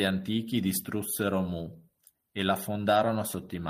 Antichi distrussero Mu e la affondarono sotto i